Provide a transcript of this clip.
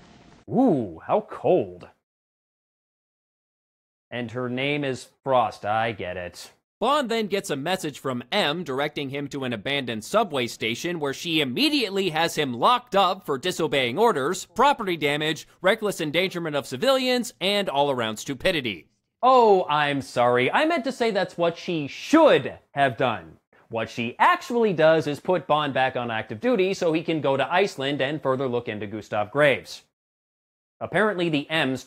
Ooh, how cold. And her name is Frost, I get it. Bond then gets a message from M directing him to an abandoned subway station where she immediately has him locked up for disobeying orders, property damage, reckless endangerment of civilians, and all around stupidity. Oh, I'm sorry. I meant to say that's what she should have done. What she actually does is put Bond back on active duty so he can go to Iceland and further look into Gustav Graves. Apparently, the M